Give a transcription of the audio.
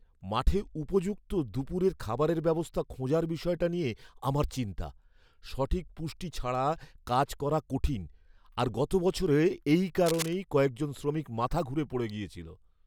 মাঠে উপযুক্ত দুপুরের খাবারের ব্যবস্থা খোঁজার বিষয়টা নিয়ে আমার চিন্তা। সঠিক পুষ্টি ছাড়া কাজ করা কঠিন আর গত বছরে এই কারণেই কয়েকজন শ্রমিক মাথা ঘুরে পড়ে গেছিল!